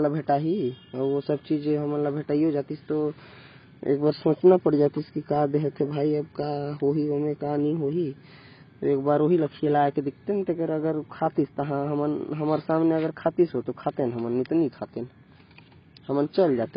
खिलाही। ओ साथे खातीस तो हमन खा तेन नही तो ओ जग ले चले